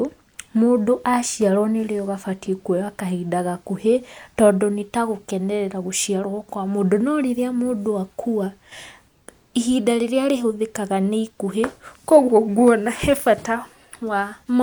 mũndũ aciarwo nĩrĩo abatie kuoya kahinda gakuhĩ, tondũ nĩ ta gũkenerera gũciarwo kwa mũndũ. No rĩrĩa mũndũ akua, ihinda rĩrĩa rĩhũthĩkaga nĩ ikũhĩ. Koguo ngwona he bata wa